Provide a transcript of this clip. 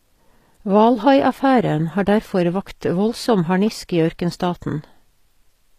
Hvalhaiaffæren har derfor vakt voldsom harnisk i ørkenstaten.